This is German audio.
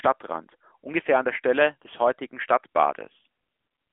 Stadtrand, ungefähr an der Stelle des heutigen Stadtbades.